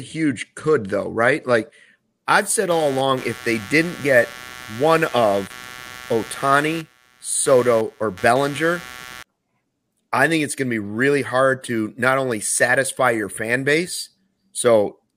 huge could though, right? Like I've said all along, if they didn't get one of Ohtani, Soto, or Bellinger, I think it's going to be really hard to not only satisfy your fan base. So